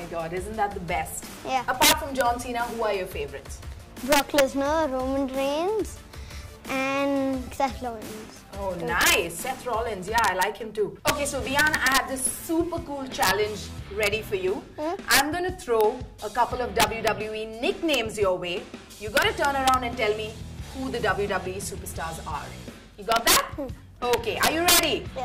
god, isn't that the best? Yeah. Apart from John Cena, who are your favorites? Brock Lesnar, Roman Reigns, and Seth Rollins. Oh, nice. Seth Rollins. Yeah, I like him too. Okay, so Viaan, I have this super cool challenge ready for you. Hmm? I'm going to throw a couple of WWE nicknames your way. You got to turn around and tell me who the WWE superstars are. You got that? Hmm. Okay, are you ready? Yes.